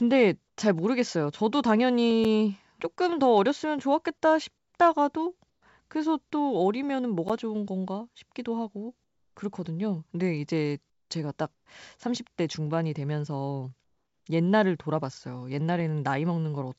근데 잘 모르겠어요. 저도 당연히 조금 더 어렸으면 좋았겠다 싶다가도 그래서 또 어리면은 뭐가 좋은 건가 싶기도 하고 그렇거든요. 근데 이제 제가 딱 30대 중반이 되면서 옛날을 돌아봤어요. 옛날에는 나이 먹는 걸 어떻게